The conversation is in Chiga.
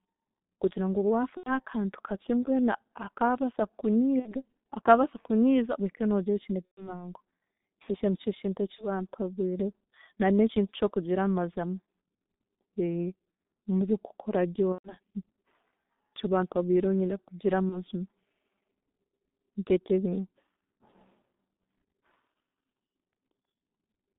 kugira ngu waafunaho akantu kakye mbwenu akaabaasa kukunyiiiga, akaabaasa kukunyiiza, ohike noogira ekiniga mangu, ekyo nikyo kintu eki bampabwireho na n'ekintu ky'okugira amazima, omu byokukora byona nikyo, bampabwireho nyine kugira amazima, niryeryo ebintu.